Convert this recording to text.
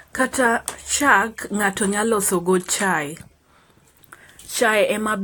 Kata chak ng'ato nya loso go chaye chaye emaber